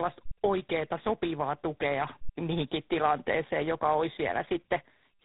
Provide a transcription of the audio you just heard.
sellaista oikeaa sopivaa tukea mihinkin tilanteeseen, joka olisi vielä sitten